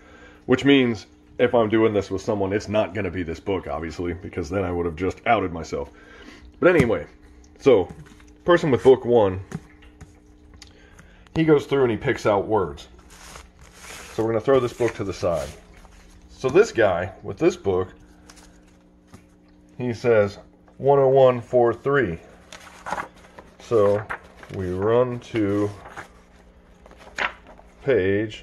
which means if I'm doing this with someone, it's not going to be this book, obviously, because then I would have just outed myself. But anyway, so person with book one, he goes through and he picks out words. So we're going to throw this book to the side. So this guy with this book, he says 10143. So we run to page